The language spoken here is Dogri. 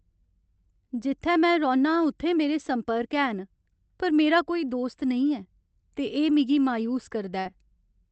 जित्थै में रौह्न्नां उत्थै मेरे संपर्क हैन पर मेरा कोई दोस्त नेईं ऐ ते एह् मिगी मायूस करदा ऐ।